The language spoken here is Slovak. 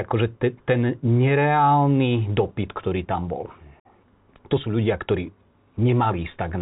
akože te, ten nereálny dopyt, ktorý tam bol. To sú ľudia, ktorí nemali ísť tak